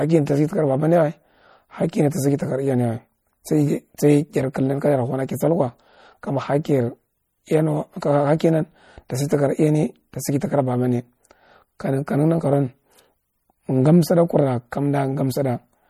hakine ta siki takra baban yawa sai jar klin kajar hauna ki salko kama hakkinan tasiki takra iyanye tasiki takra babanye kuneghi nanakarouwa yan sudda kura kam umda gan sudda